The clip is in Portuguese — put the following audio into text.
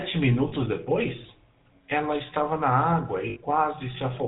minutos depois,? ela estava na água e quase se